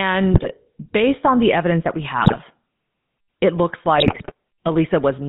And based on the evidence that we have, it looks like Elisa was